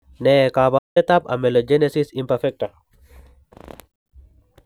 Ne kaabarunetap amelogenesis imperfecta?